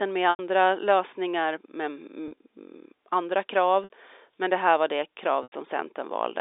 med andra lösningar, med andra krav. Men det här var det krav som Centern valde